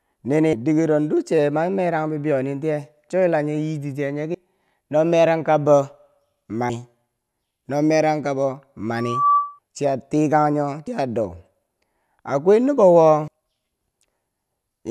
nini dikero dikero duche manyi merang bibeiyo nin tiye, cho la nyi yichitiye nyiki nob merangkab bo mani, nob merangkabo mani, chiya tikang nyo chiya dou a kwai nubo wo,